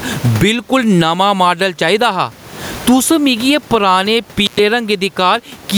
बिलकुल नमां माडल चाहिदा हा। तुस मिगी एह् पुरानी पीले रंगै दी कार